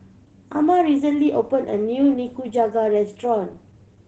Ama recently opened a new Nikujaga restaurant